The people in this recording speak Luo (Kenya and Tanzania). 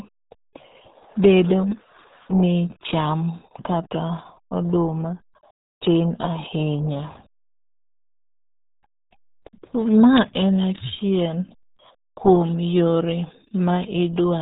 bedo ni cham kata oduma tin ahinya. Ma en achiel kuom yore ma idwaro